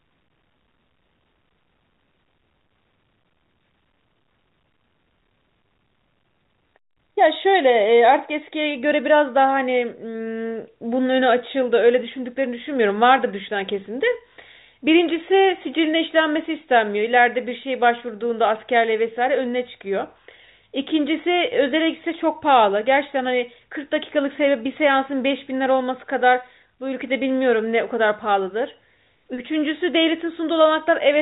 Ya şöyle e, artık eskiye göre biraz daha hani mm, bunun önü açıldı. Öyle düşündüklerini düşünmüyorum. Vardır düşünen kesin de. Birincisi siciline işlenmesi istenmiyor. İleride bir şey başvurduğunda askerle vesaire önüne çıkıyor. İkincisi özele gitse çok pahalı. Gerçekten hani 40 dakikalık se- bir seansın 5000 lira olması kadar bu ülkede bilmiyorum ne o kadar pahalıdır. Üçüncüsü devletin sunduğu olanaklar evet